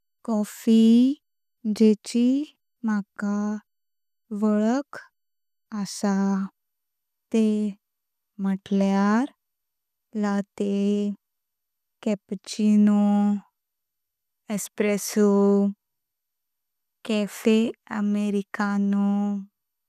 कॉफी जेची माका वलख असा ते म्हुटल्यार latte, cappuccino, espresso, cafe americano.